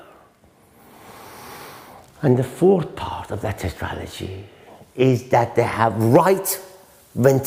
And the fourth part of that tetralogy is that they have right